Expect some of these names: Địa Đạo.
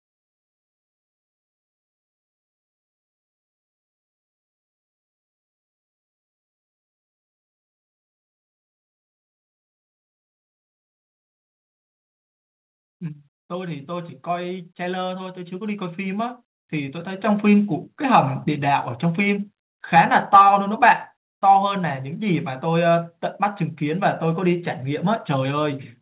Ừ. Tôi thì tôi chỉ coi trailer thôi, tôi chưa có đi coi phim á. Thì tôi thấy trong phim của cái hầm địa đạo ở trong phim khá là to luôn đó bạn. To hơn là những gì mà tôi ờ, tận mắt chứng kiến và tôi có đi trải nghiệm á. Trời ơi,